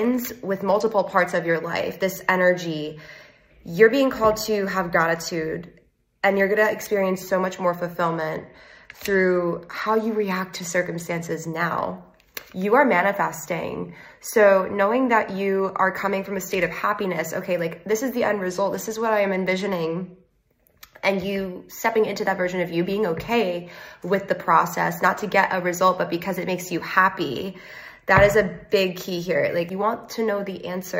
with multiple parts of your life, this energy. You're being called to have gratitude and you're gonna experience so much more fulfillment through how you react to circumstances now. You are manifesting. So knowing that you are coming from a state of happiness, okay, like this is the end result, this is what I am envisioning and you stepping into that version of you being okay with the process, not to get a result, but because it makes you happy. That is a big key here. Like you want to know the answer.